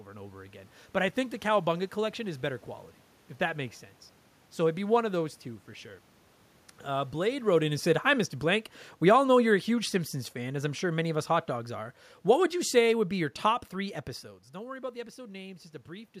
over and over again. But I think the Cowabunga Collection is better quality, if that makes sense. So it'd be one of those two for sure. Uh, Blade wrote in and said, Hi, Mr. Blank. We all know you're a huge Simpsons fan, as I'm sure many of us hot dogs are. What would you say would be your top three episodes? Don't worry about the episode names, just a brief